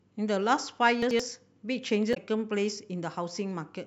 in the last five years big changes taken place in the housing market